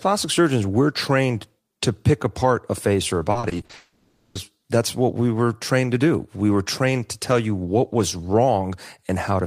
plastic surgeons, we're trained to pick apart a face or a body that's what we were trained to do. We were trained to tell you what was wrong and how to